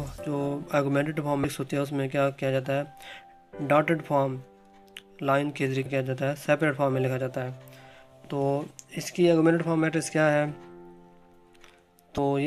जो एगोमेंटेड form matrix होती है उसमें क्या किया जाता है डॉटेड फॉर्म लाइन के जरिए किया जाता है सेपरेट फॉर्म में लिखा जाता है तो इसकी एगोमेंटेड फॉर्म मैट्रिक्स क्या है ये